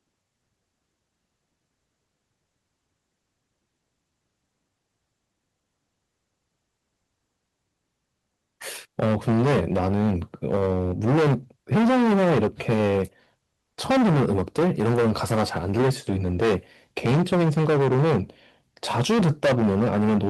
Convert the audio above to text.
어, 근데 나는, 그- 어, 물론 현장이나 이렇게 처음 듣는 음악들 이런 거는 가사가 잘 안 들릴 수도 있는데 개인적인 생각으로는 자주 듣다 보면은 아니면 노래가